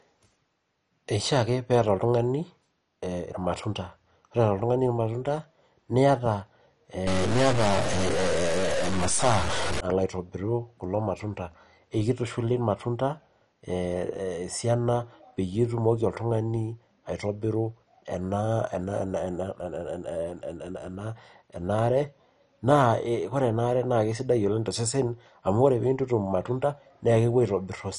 eishaa ake peeta oltungani ilmatunda, ore eeta oltungani ilmatunda niata ee niata, imasaa nalo aitobiru kulo matunda, kitushuli ilmatunda esiaina peyie itumoki, oltungani aitobiru ena ,ena ena are. ore ena are naa kisidai oleng tosesen amu ore pee intutum ilmatunda, naa kepuo aitobr